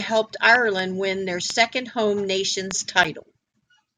helped Ireland win their second Home Nations title.